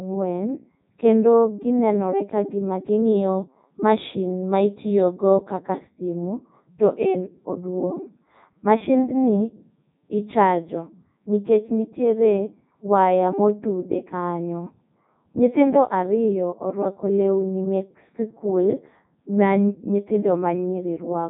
ang'wen kendo ginenore ka gima ging'iyo mashin ma itiyogo kaka simu to en oduong'. Mashind ni ichajo nikech nitiere waya motude kanyo. Nyithindo ariyo orwako lewni mek skul ma nyithindo ma nyiri rwako